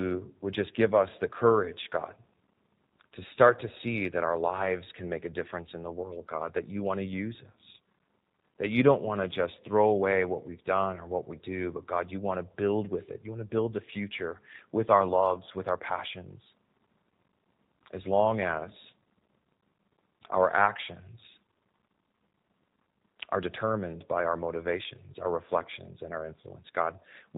you would just give us the courage, God, to start to see that our lives can make a difference in the world, God, that you want to use us, that you don't want to just throw away what we've done or what we do, but God, you want to build with it. You want to build the future with our loves, with our passions, as long as our actions are determined by our motivations, our reflections, and our influence. God,